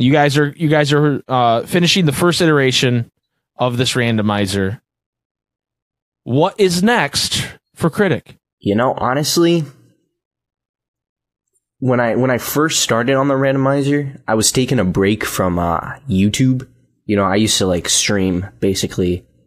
You guys are you guys are uh, finishing the first iteration of this randomizer. What is next for Critic? You know, honestly, when I when I first started on the randomizer, I was taking a break from uh, YouTube. You know, I used to like stream basically